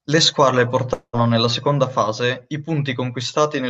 Le squadre portavano nella seconda fase i punti conquistati nel